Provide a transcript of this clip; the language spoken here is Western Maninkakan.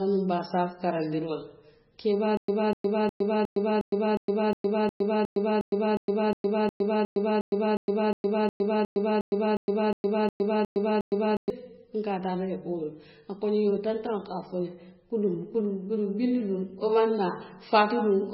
nuŋ. Baasaafu karandiroo la, keebaa n ko a ye a taata ekooloo to a ko n ñe iyoo tanataŋo ka a fo le, kudumu kudumu kudumu, bintu duŋ wo maŋ naa, faatu duŋ